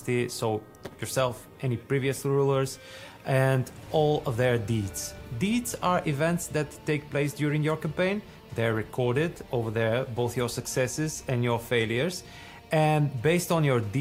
so yourself, any previous rulers, and all of their deeds. Deeds are events that take place during your campaign. They're recorded over there, both your successes and your failures. And based on your